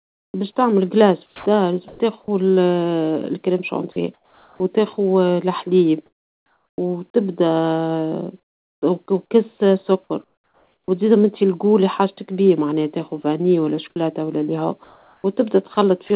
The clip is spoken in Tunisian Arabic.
باش تعمل مثلجات في الدار ، لازم تأخذ كريم شونتييه وتأخو الحليب وتبدى ، وكسه سكر ، والأذواق لي حاجتك بيهم معناها تأخذ فانيلا ولا شوكولاطة ولا ، تبدى تخلط فيهم